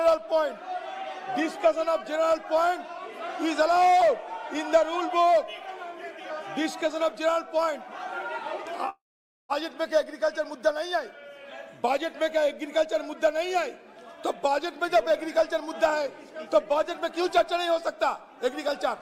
general point. Discussion of general point is allowed in the rule book. Discussion of general point. budget mein kya agriculture mudda nahi आई budget mein kya agriculture mudda nahi आई तो budget में जब agriculture मुद्दा है तो budget में क्यों चर्चा नहीं हो सकता